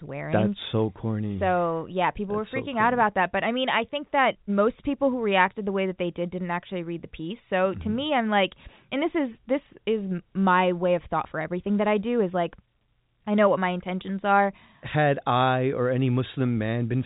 wearing. That's so corny. So yeah, people That's were freaking so out about that. But I mean, I think that most people who reacted the way that they did didn't actually read the piece. So mm-hmm. to me, I'm like, and this is this is my way of thought for everything that I do is like I know what my intentions are. Had I or any Muslim man been